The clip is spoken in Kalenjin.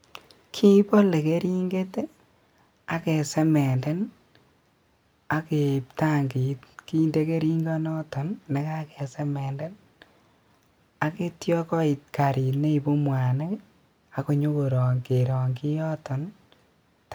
Kibole keringet ii ak kesemenden ak keib tankit kinde keringonoton nekakesemenden ak itio koit karit neibu mwanik ak konyokorong kerongji yoton